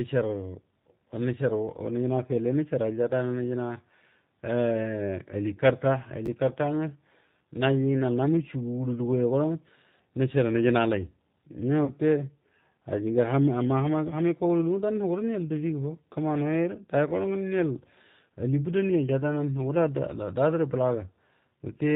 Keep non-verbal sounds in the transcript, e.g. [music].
Nishar o nishar o nijina fele nisharga dan nijina [hesitation] ali karta ali karta [unintelligible] naji naji nal namu shuguro nishar nijinalai nga wute ajingə hamai kogərə lagu miya dan nagudu nigal dili gəfau kəmano yayirə dai goro dana ali bədə myalya dana nugudna dadərə bəka ga wute